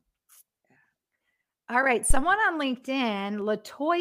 All right. Someone on LinkedIn, Latoya